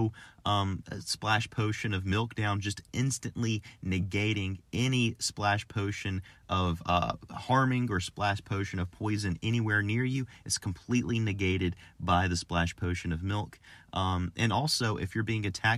um, a splash potion of milk down, just instantly negating any splash potion of uh, harming or splash potion of poison anywhere near you. It's completely negated by the splash potion of milk. Um, and also, if you're being attacked